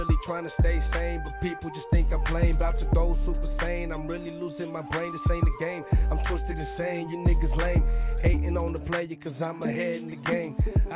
really trying to stay sane, but people just think I'm lame. About to go super sane, I'm really losing my brain, this ain't a game. I'm twisted insane, you niggas lame. Hating on the player, cause I'm ahead in the game. I